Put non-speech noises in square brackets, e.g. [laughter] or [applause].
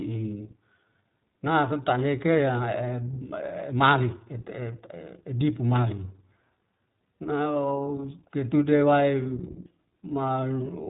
woi'i na hutane kea [hesitation] malik [hesitation] eta dipu mali niao ketudewai ma